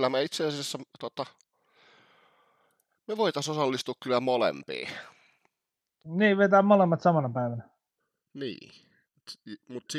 me itse asiassa tota, me voitaisiin osallistua kyllä molempiin. Niin, vetää molemmat samana päivänä. Niin, mutta